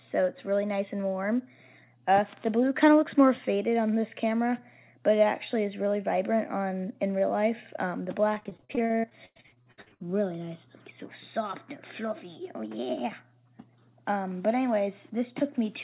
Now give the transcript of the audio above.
so it's really nice and warm. Uh, the blue kind of looks more faded on this camera, but it actually is really vibrant on in real life. Um, the black is pure. It's really nice. It's like so soft and fluffy. Oh yeah. Um, but anyways, this took me two